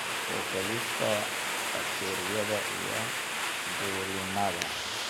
soo-gaadhista bakteeriyada iyo dulinnada.